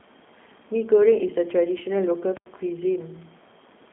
Mee Goreng is a Traditional Local Cuisine